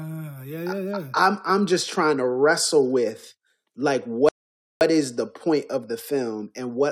yeah, yeah, yeah. I, I'm I'm just trying to wrestle with like what is the point of the film and what